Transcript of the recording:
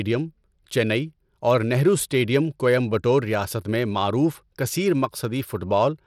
چنئی اور نہرو اسٹیڈیم، کوئمبٹور ریاست میں معروف کثیر مقصدی فٹ بال